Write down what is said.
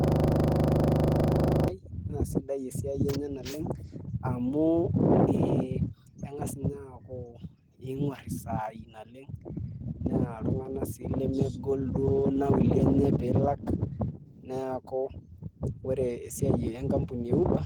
naa sidai e siai enye naleng amu eng'as ninye aaku ing'urr isaai naleng naa iltung'anak sii lemegol duo nauli enye piilak neeku ore esiai enkampuni e Uber